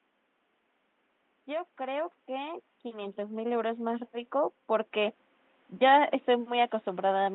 Yo creo que quinientos mil euros más rico porque ya estoy muy acostumbrada a